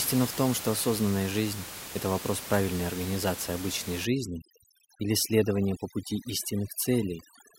истина в том, что осознанная жизнь – это вопрос правильной организации обычной жизни или следования по пути истинных целей,